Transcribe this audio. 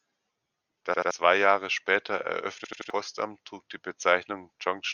Das zwei Jahre später eröffnete Postamt trug die Bezeichnung